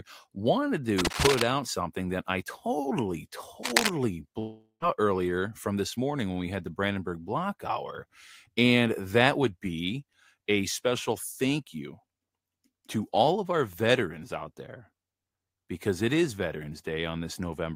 Wanted to put out something that I totally, totally out earlier from this morning when we had the Brandenburg Block Hour, and that would be a special thank you to all of our veterans out there because it is Veterans Day on this November